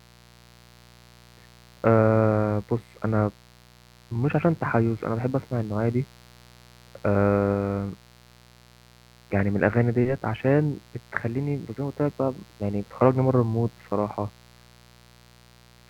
أه بص انا مش عشان تحيز انا بحب اسمع النوعيه دي آه، يعني من الأغاني ديت عشان بتخليني زي ما قلت لك بقى يعني بتخرجني بره المود بصراحة